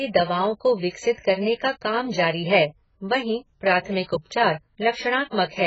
दवाओं को विकसित करने का काम जारी है, वहीं प्राथमिक उपचार लक्षणात्मक है।